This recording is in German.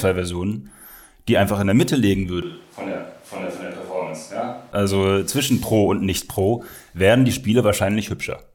zwei Versionen, die einfach in der Mitte legen würde von der, von der, von der Performance, ja. Also zwischen Pro und nicht Pro werden die Spiele wahrscheinlich hübscher.